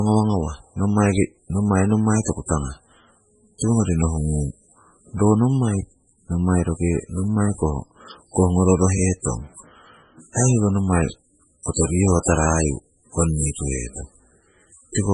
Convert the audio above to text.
ngawah ngawah nommaiki, nommai toku nommai tangah, tiwongori nohungung roh nommai. nommai roke koh ngororohetong ho oigiko nommai koto riho tarahu tuituhetong. Tiko